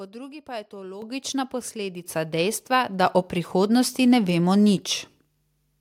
Po drugi pa je to logična posledica dejstva, da o prihodnosti ne vemo nič.